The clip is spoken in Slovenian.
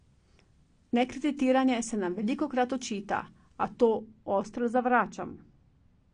Nekreditiranje se nam velikokrat očita, a to ostro zavračam.